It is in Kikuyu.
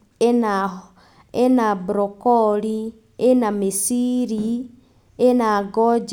ĩna ĩna bũrokori , ĩna mĩciri, ĩna